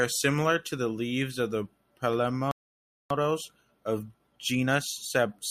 are similar to the leaves of the palmettos of genus "Sabal".